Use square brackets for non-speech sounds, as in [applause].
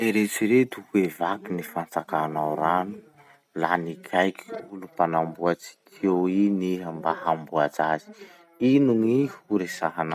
[noise] Eritsereto hoe vaky gny fantsakanao rano, la nikaiky olo mpanamboatsy tuyaux iny iha mba hanamboatsy azy. [noise] Ino gny ho resahanao?